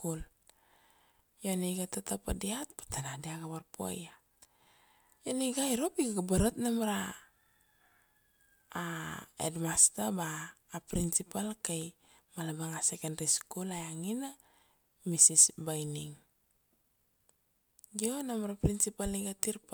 school. Io ania iga tata pa diat, patana dia ga varpuai iat. Io ania iga irop iga barat nam ra Headmaster ba Principal kai Malabunga secondary school a iangina Mrs Baining, io nam ra Principal nia iga tir pa